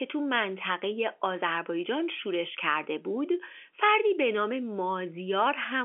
که تو منطقه آذربایجان شورش کرده بود فردی به نام مازیار هم